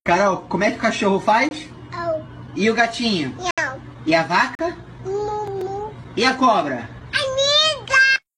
Carol, como é que o cachorro faz? Au. E o gatinho? Miau. E a vaca? Mumu. E a cobra?